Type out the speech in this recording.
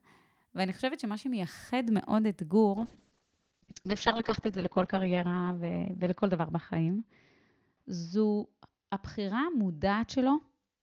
ואני חושבת שמה שמייחד מאוד את גור, ואפשר לקחת את זה לכל קריירה ו- ולכל דבר בחיים, זו הבחירה המודעת שלו